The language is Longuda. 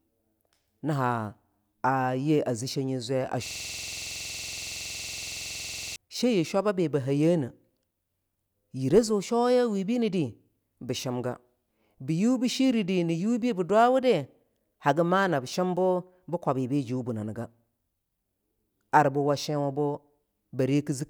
nii ha a yii zeana sheni zwai shweaw shayi shwababii bahayeneh yire zu shoya we binidi bu shimgo bii yu bii shiredinii yu bii budwawudi hagima nab shimbu kwabya bii jue bumagah ar bii washenwu bii bari kii ziki